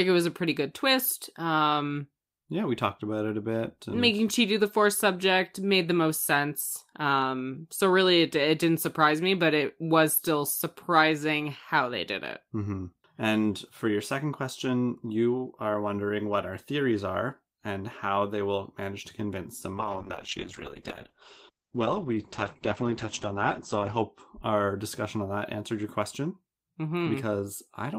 it was a pretty good twist. Um, yeah, we talked about it a bit. And... Making chi the fourth subject made the most sense. Um, so really, it, it didn't surprise me, but it was still surprising how they did it. Mm-hmm. And for your second question, you are wondering what our theories are and how they will manage to convince Simone that she is really dead. Well, we t- definitely touched on that, so I hope our discussion on that answered your question mm-hmm. because I